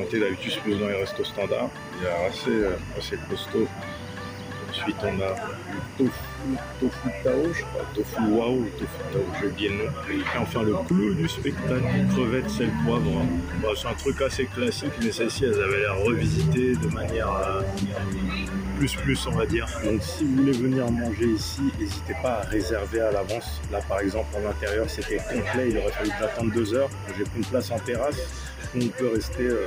d'habitude, c'est plus dans les restos standards. Il est assez, euh, assez costaud. Ensuite, on a le tofu, tofu tao, je crois, tofu tofu tao, j'ai oublié le nom. Et enfin, le clou du spectacle, crevette, sel, poivre. c'est un truc assez classique, mais celle-ci, elles avaient l'air revisitées de manière euh, plus plus, on va dire. Donc, si vous voulez venir manger ici, n'hésitez pas à réserver à l'avance. Là, par exemple, en intérieur, c'était complet, il aurait fallu que j'attende deux heures. J'ai pris une place en terrasse, on peut rester euh,